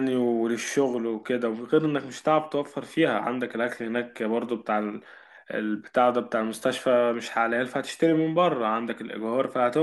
يعني وللشغل وكده وغير انك مش هتعرف توفر فيها عندك الاكل هناك برضو بتاع ال- البتاع ده بتاع المستشفى مش حلال فهتشتري من بره عندك الايجار فهتقعد